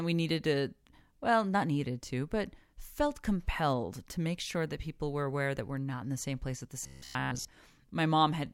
we needed to, well, not needed to, but felt compelled to make sure that people were aware that we're not in the same place at the same time was my mom had